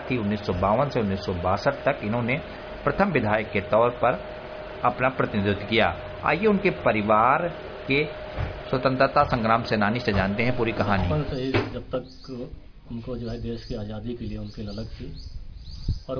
ही उन्नीस से उन्नीस तक इन्होंने प्रथम विधायक के तौर पर अपना प्रतिनिधित्व किया आइए उनके परिवार के स्वतंत्रता संग्राम सेनानी से जानते हैं पूरी कहानी जब तक उनको जो है देश की आज़ादी के लिए उनके ललक थी और